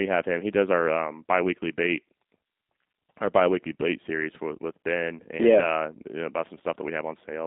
we have him. He does our um, biweekly bait, our biweekly bait series with, with Ben, and yeah. uh, you know, about some stuff that we have on sale